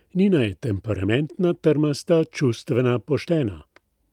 Nina je temperamentna, trmasta, čustvena, poštena ...